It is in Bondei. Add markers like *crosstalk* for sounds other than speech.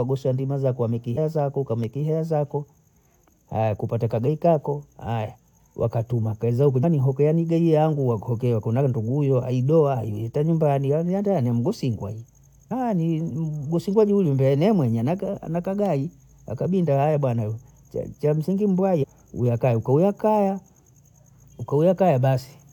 wagoswa ndima za kuhamikieza ako, kuhamikieza ako, aya kupata kagei kako aya wakatuma kezi ake jamani haukanigei yangu wakuekeako nawe nguguye aidoa aileita nyumbani yaani ata ni mgusingwa *hesitation* mgusingwa juli ndo ainemwe nyie ana ka gayi akabinda aya bwana, chamsingi mbwai ulakayi kwa uwakaya, ukauya kaya basi